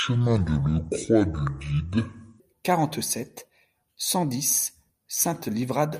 Chemin de le Croix du Guide, quarante-sept, cent dix Sainte-Livrade-sur-Lot